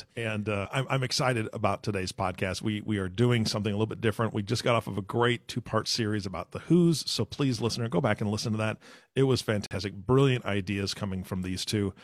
and uh, I'm, I'm excited about today's podcast. We we are doing something a little bit different. We just got off of a great two part series about the Who's, so please, listener, go back and listen to that. It was fantastic, brilliant ideas coming from these two,